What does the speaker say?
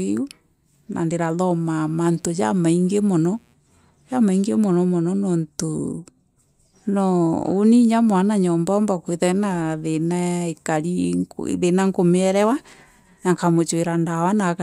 na ndathoma mantû jamaingi mono jamaingi mono mono nonrû no ûni inya mwana nyomba aûmba kwithira aina thina ikari thina nkûmielewa nkamûcijira ndawa na